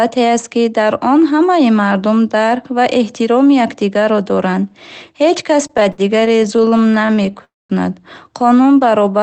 аст, ки дар он ҳамаи мардум дарк ва эҳтироми якдигарро доранд, ҳеҷ кас ба дигаре зулм намекунад, қонун баробал